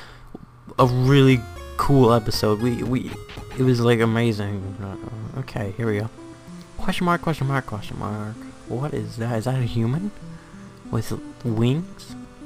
a really cool episode. We we it was like amazing. Uh, okay, here we go. Question mark? Question mark? Question mark? What is that? Is that a human with wings?